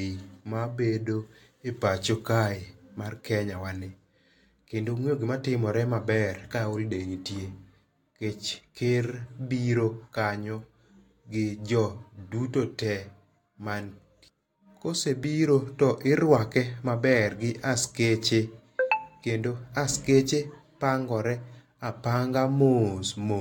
mabedo e pacho kae, mar Kenya wa ni. Kendo ungéyo gima timore maber ka holiday nitie. Nikech ker biro kanyo, gi jo duto te man. Kosebiro to irwake maber, gi askeche. Kendo askeche pangore apanga mos